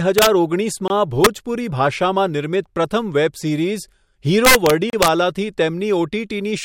હજાર ઓગણીસમાં ભોજપુરી ભાષામાં નિર્મિત પ્રથમ વેબ સિરીઝ, 'હીરો વર્ડીવાલા' થી તેમની ઓટીટીની